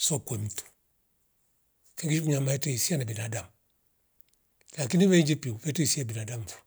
sokwe mtu, terikula maite isia na binadamu lakini weili pio vyete isia binadamu fo